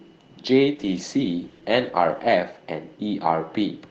J T C N R F and E R P